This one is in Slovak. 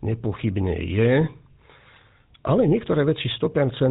nepochybne je. Ale niektoré veci 100%